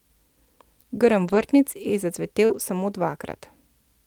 Grm vrtnic je zacvetel samo dvakrat.